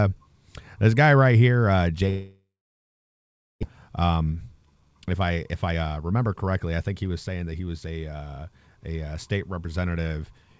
this guy right here, uh, Jason Um, if I if I uh, remember correctly, I think he was saying that he was a uh, a uh, state representative